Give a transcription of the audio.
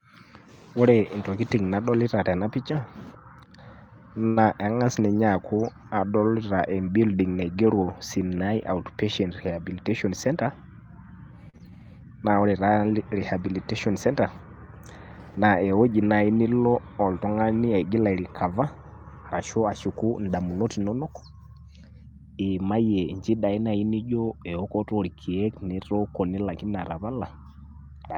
Ore intokitin nadolita tena pisha, naa keng'asi ninye aaku adolita embilding' naigero ajo Sinai out patient rehabilitation center, naa ore oshi rehabilitation center naa ewueji naaji nilo oltung'ani aigil airikaf, ashu ashuku indamunot inono, iimaye inchidai naaji naijo eokoto olkeek litook naaji nilakino atapala,